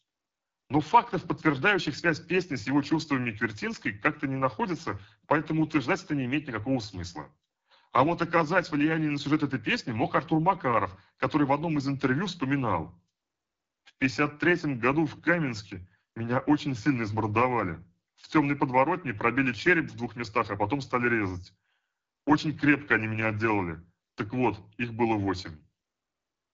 Но фактов, подтверждающих связь песни с его чувствами Квертинской, как-то не находится, поэтому утверждать это не имеет никакого смысла. А вот оказать влияние на сюжет этой песни мог Артур Макаров, который в одном из интервью вспоминал. В 1953 году в Каменске меня очень сильно измордовали. В темной подворотне пробили череп в двух местах, а потом стали резать. Очень крепко они меня отделали. Так вот, их было восемь.